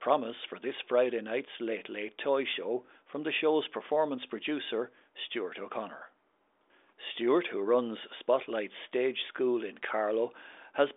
promise for this Friday night's Late Late Toy Show from the show's performance producer, Stuart O'Connor. Stuart, who runs Spotlight Stage School in Carlow, has